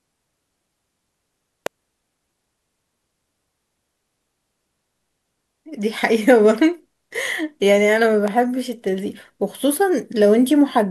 دي حقيقة برضه يعني انا ما بحبش التلزيق وخصوصا لو انت